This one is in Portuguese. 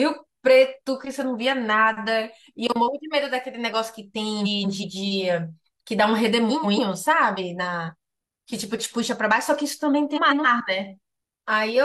rios preto que você não via nada. E eu morro de medo daquele negócio que tem de... de eh, que dá um redemoinho, sabe? Na... Que, tipo, te puxa pra baixo. Só que isso também tem no mar, né? Aí